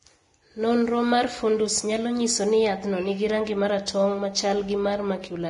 Nonro mar fundus nyalo nyiso ni yadhno nigi rangi maratong machal gi mar macular